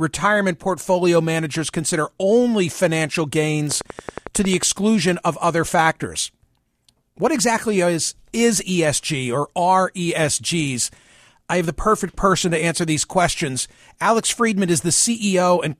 retirement portfolio managers consider only financial gains to the exclusion of other factors what exactly is is ESG or are ESGs? I have the perfect person to answer these questions. Alex Friedman is the CEO and